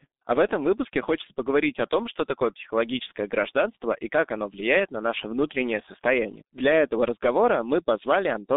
А в этом выпуске хочется поговорить о том, что такое психологическое гражданство и как оно влияет на наше внутреннее состояние. Для этого разговора мы позвали Антона